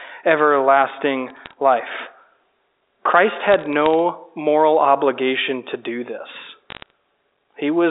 everlasting life. Christ had no moral obligation to do this. He was